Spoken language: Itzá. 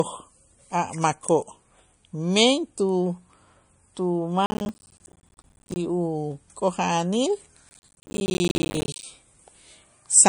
a' makoo' men tu- tuman ti uk'oja'anil y